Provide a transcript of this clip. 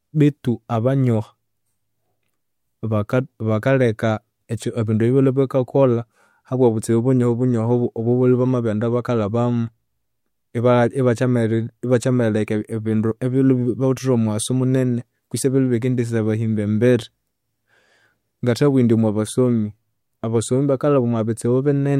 betu abanyoho baka bakaleka ekyi ebindu ebyabalhwe bakakolha habwobutsibu bunyohobunyoho obwabalhwe ibamabirighenda bakalhabu, ibakyami eri- ibakyama erileka ebindu ebilhwe bibawithire omughasu munene, kwisi ebilhwe bikendisyabahimba embere. Ngathabugha indi omwabasomi, abasomi bakalhaba omwabitsibu binene,